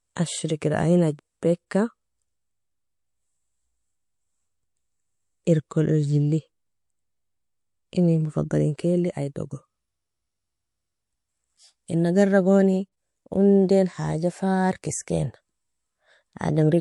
ashrikera iain ajbeka irkuludili ini mofadalinkeli aidogo, ina gara goni undin haja farki skena adamri